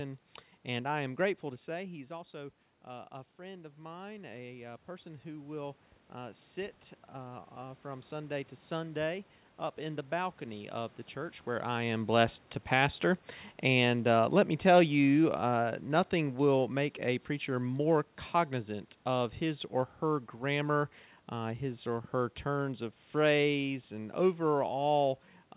And I am grateful to say he's also uh, a friend of mine, a, a uh, person who will uh, sit uh, uh, from Sunday to Sunday up in the balcony of the church where I am blessed to pastor. And uh, let me tell you, nothing will make a preacher more cognizant of his or her grammar, his or her turns of phrase, and overall